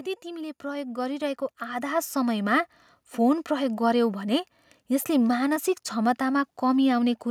यदि तिमीले प्रयोग गरिरहेको आधा समयमा फोन प्रयोग गऱ्यौ भने यसले मानसिक क्षमतामा कमी आउने